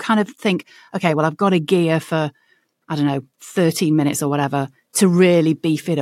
kind of think, okay, well, I've got a gear for, I don't know, 13 minutes or whatever to really beef it